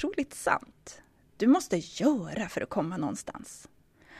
otroligt sant. Du måste göra för att komma någonstans.